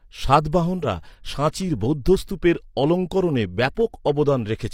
সাতবাহনরা সাঁচির বৌদ্ধ স্তূপের অলঙ্করণে ব্যাপক অবদান রেখেছিল।